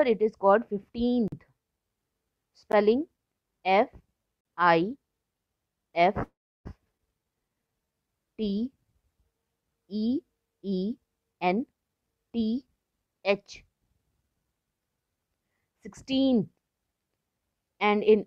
it is called 15th. Spelling F I F T E E N T H. 16th and in